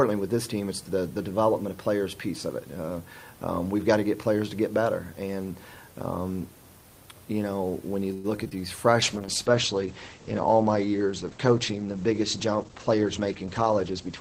with this team, it's the the development of players piece of it. Uh, um, we've got to get players to get better, and um, you know, when you look at these freshmen, especially in all my years of coaching, the biggest jump players make in college is between